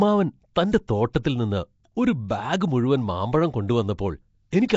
അമ്മാവൻ തന്റെ തോട്ടത്തിൽ നിന്ന് ഒരു ബാഗ് മുഴുവൻ മാമ്പഴം കൊണ്ടുവന്നപ്പോൾ എനിക്ക്